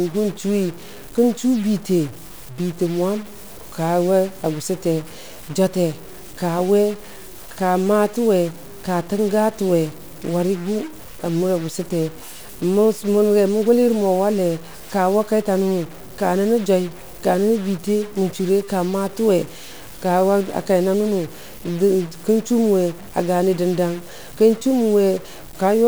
gʊn chʊwi kən chʊ bite, bitə mwam ka we agʊsʊte jwate kawe ka matəwe ka təngatəwe werigʊ a murə gʊsʊte mən nənguimən gʊlər mo we le kawʊ kaita nənu ka nənə juni ka nənə bire mən chʊre ka matəwe kawa a kana nənu kən chʊmən we a gani dəndang, kən chʊmən we ka